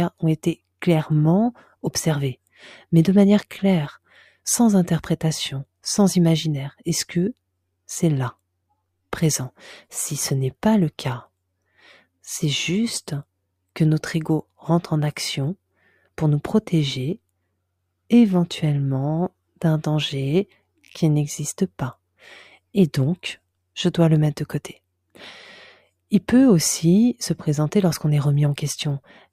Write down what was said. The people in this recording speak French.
cas, ont été clairement observées Mais de manière claire, sans interprétation, sans imaginaire, est-ce que c'est là, présent Si ce n'est pas le cas, c'est juste que notre ego rentre en action pour nous protéger éventuellement d'un danger qui n'existe pas. Et donc, je dois le mettre de côté. Il peut aussi se présenter lorsqu'on est remis en question.